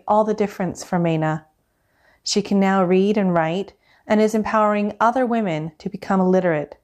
all the difference for Mena. She can now read and write and is empowering other women to become illiterate.